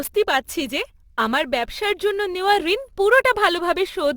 স্বস্তি পাচ্ছি যে আমার ব্যবসার জন্য নেওয়া ঋণ পুরোটা ভালোভাবে শোধ